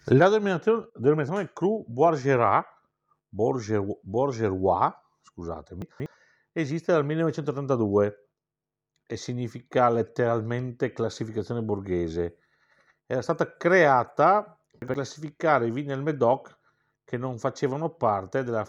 La denominazione, denominazione Cru Bourgeois, Bourgeois, scusatemi, esiste dal 1932 e significa letteralmente classificazione borghese. Era stata creata per classificare i vini del Medoc che non facevano parte della